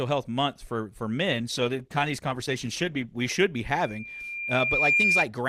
health month for for men. So the kind of these conversations should be we should be having, uh, but like things like